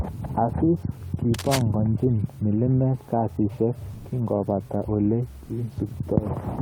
Aziz kipongonchin milimet kasishek kongokakopata olekisuptoi